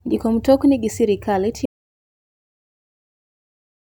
Ndiko mtokni gi sirkal itomoga